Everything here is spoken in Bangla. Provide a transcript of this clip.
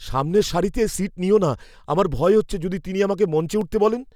সামনের সারিতে সীট নিও না। আমার ভয় হচ্ছে, যদি তিনি আমাকে মঞ্চে উঠতে বলেন।